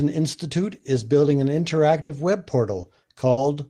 Institute is building an interactive web portal called